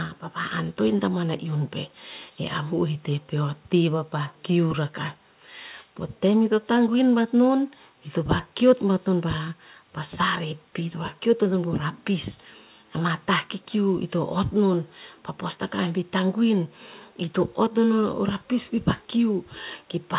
pa va antoen tamoan a iun peh. E avu oete peo ati vapa kiu rakah. Potem i to tanguin bat non, to vakiot bat non pa- pa sarep, to vakiot ban to po rapis, ama tah kikiu ito ot non. Pa postakah bi tanguin ito ot non o rapis pa kiu, pa